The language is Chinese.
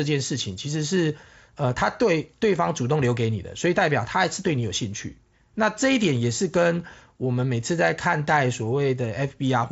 件事情，其实是呃，他对对方主动留给你的，所以代表他是对你有兴趣。那这一点也是跟我们每次在看待所谓的 FB 啊或